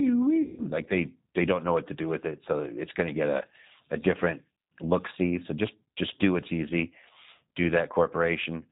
wee, like they, they don't know what to do with it. So it's going to get a, a different look see. So just, just do what's easy. Do that corporation.